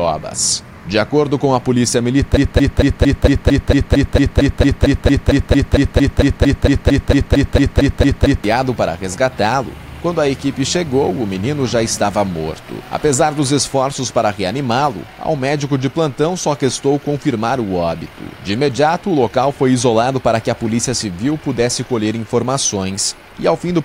Perobas. De acordo com a polícia militar, enviado para resgatá-lo, quando a equipe chegou, o menino já estava morto. Apesar dos esforços para reanimá-lo, ao médico de plantão só restou confirmar o óbito. De imediato, o local foi isolado para que a Polícia Civil pudesse colher informações. E ao fim do